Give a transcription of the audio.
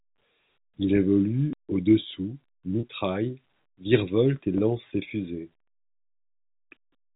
Il évolue au-dessous, mitraille, virevolte et lance ses fusées.